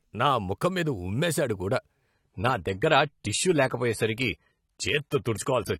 నా ముఖం మీద ఉమ్మేశాడు కూడా. నా దగ్గర టిష్యూ లేకపోయేసరికి చేత్తో తుడుచుకోవాల్సి